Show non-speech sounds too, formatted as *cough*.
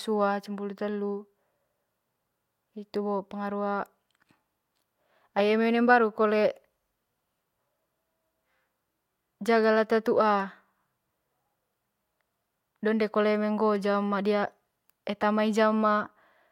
sua cempulu telu hitu bo pengaru a eme one mbaru kole jaga lata tu'a donde kole eme ngo *unintelligible* eta mai jam